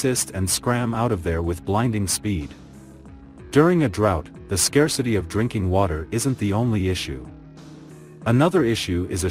insist and scram out of there with blinding speed. During a drought, the scarcity of drinking water isn't the only issue. Another issue is a